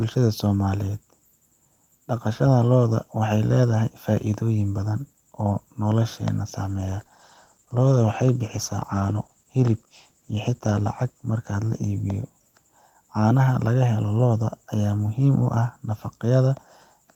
bulshada Soomaaliyeed. Dhaqashada lo’da waxay leedahay faa’iidooyin badan oo nolosheenna saameeya. Lo’du waxay bixisaa caano, hilib, iyo xataa lacag marka la iibiyo. Caanaha laga helo lo’da ayaa muhiim u ah nafaqada